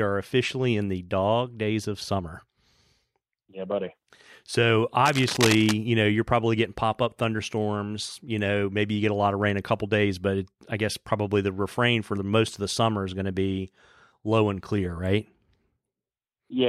are officially in the dog days of summer. Yeah, buddy. So obviously, you know, you're probably getting pop up thunderstorms. You know, maybe you get a lot of rain a couple days, but it, I guess probably the refrain for the most of the summer is going to be low and clear, right? Yeah,